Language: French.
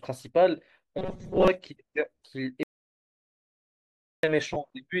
principal, on voit qu'il qu'il très méchant au début,